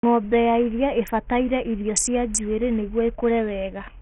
Ngombe ya iria ĩbataire irio cana njuĩrĩ nĩguo ikũre wega